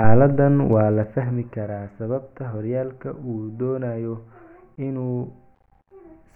Xaaladdan, waa la fahmi karaa sababta horyaalka uu u doonayo inuu